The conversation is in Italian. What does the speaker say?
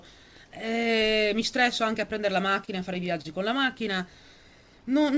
Eh, mi stresso anche a prendere la macchina, a fare i viaggi con la macchina. Non,